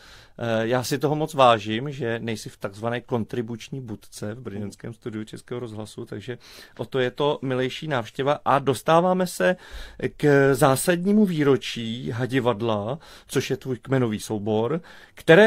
Eh, já si toho moc vážím, že nejsi v takzvané kontribuční budce v brněnském studiu Českého rozhlasu, takže o to je to milejší návštěva. A dostáváme se k zásadnímu výročí Hadivadla, což je tvůj kmenový soubor, které